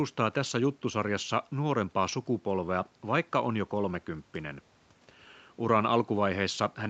edustaa tässä juttusarjassa nuorempaa sukupolvea, vaikka on jo kolmekymppinen. Uran alkuvaiheessa hänen